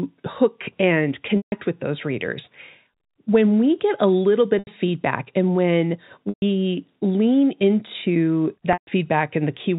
hook and connect with those readers. When we get a little bit of feedback and when we lean into that feedback and the keywords